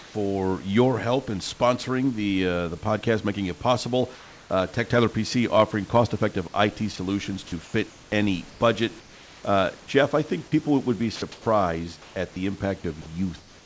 for your help in sponsoring the uh, the podcast, making it possible. Uh, Tech Tyler PC offering cost effective IT solutions to fit any budget. Uh, Jeff, I think people would be surprised at the impact of youth